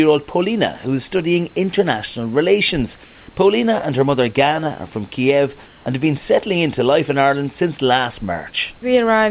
year old Polina, who is studying international relations. Polina and her mother Gana are from Kiev and have been settling into life in Ireland since last March. We arrived